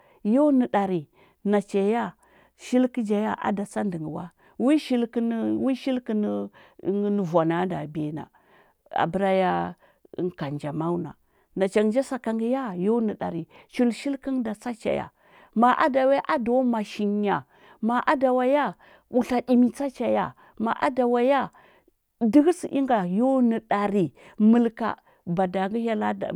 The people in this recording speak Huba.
yo nəɗari: nacha ya ya, shiləkə ja ya, a da tsa ndə ngə wa? Wi shiləkə nə wi shiləkə nə voa na nda biya na, abəra ya, ə kanjamau na. Nacha ngə ja sakangə ya, yo nəɗari, chul shiləkə da tsa cha ya? Ma a da wa ya, a do mashi nyi ya? Ma a da wa ya, utla ɗimi tsa cha ya? Ma a da wa ya, dəhə sə inga, yo nəɗari, məlka bada nə hyella da